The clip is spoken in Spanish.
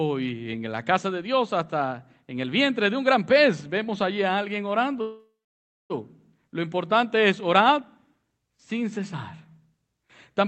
y en la casa de Dios, hasta en el vientre de un gran pez. Vemos allí a alguien orando. Lo importante es orar sin cesar.